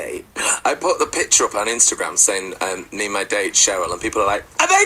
date? I put the picture up on Instagram saying um, me and my date Cheryl, and people are like, "Are they